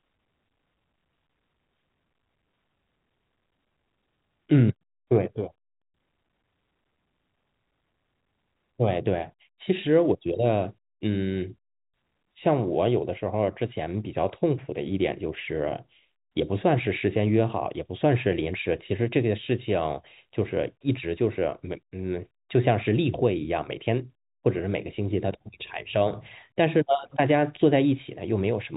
嗯，对对对对，其实我觉得，嗯，像我有的时候之前比较痛苦的一点就是，也不算是事先约好，也不算是临时，其实这个事情就是一直就是每嗯，就像是例会一样，每天或者是每个星期它都会产生，但是呢，大家坐在一起呢又没有什